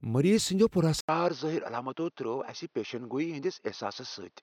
مریض سندیو پٗر اسرار ظاہر علامتو تر٘ٲوِ اسہِ پیشن گوئی ہندِس احساسس سۭتۍ ۔